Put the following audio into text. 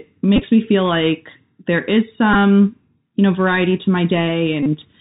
makes me feel like there is some, you know, variety to my day and